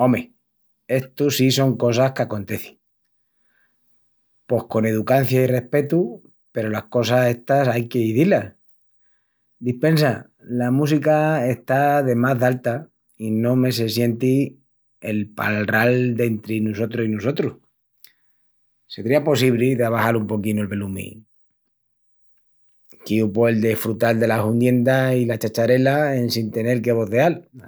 Ome, estu sí son cosas qu'acontecin. Pos con educancia i respetu peru las cosas estas ai qu'izí-las:: "Dispensa, la música está de más d'alta i no me se sienti'l palral dentri nusotrus i nusotrus. Sedría possibri d'abaxal un poquinu el velumi? Quiu poel desfrutal dela hundienda i la chacharela en sin tenel que vozeal